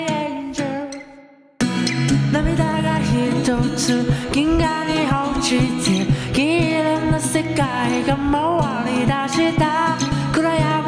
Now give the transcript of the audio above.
Angel 涙がひとつ銀河に落ちて銀色の世界が回り出した暗闇